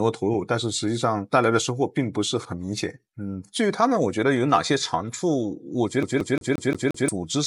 多投入，但是实际上带来的收获并不是很明显。嗯，至于他们，我觉得有哪些长处？我觉得组织